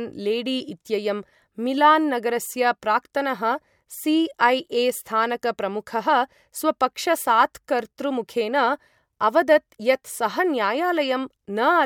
lady इत्ययं Milan नगरस्य प्राक्तनः सि.ऐ.ए स्थानकप्रमुखः स्वपक्षसात्कर्तृमुखेन अवदत् यत् सः न्यायालयं न